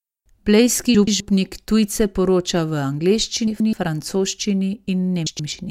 Blejski župnik tujce poroča v angleščini, francoščini in nemščini.